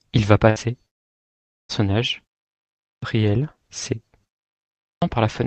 Il va passer. {{personnage|GAB RIELLE.|c}} par la